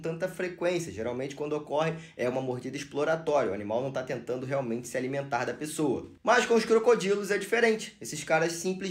tanta frequência. Geralmente, quando ocorre, é uma mordida exploratória, o animal não está tentando realmente se alimentar da pessoa. Mas com os crocodilos é diferente. Esses caras simplesmente